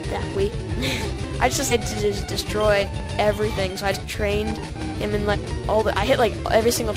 yeah, we I just decided to just destroy everything. So I just trained him in like all the I hit like every single